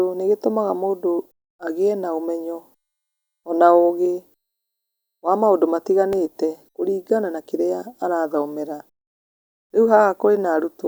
nĩ gĩtũmaga mũndũ agĩe na ũmenyo, ona ũgĩ, wa maũndũ matiganĩte kũringana na kĩrĩa arathomera, rĩu haha kwĩna arutuo